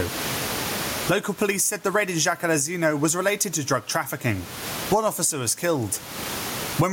Local police said the raid in Jacarezinho was related to drug trafficking. One officer was killed. When